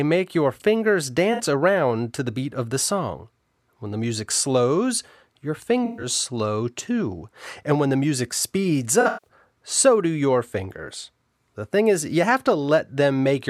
make your fingers dance around to the beat of the song. When the music slows, your fingers slow too. And when the music speeds up, so do your fingers. The thing is, you have to let them make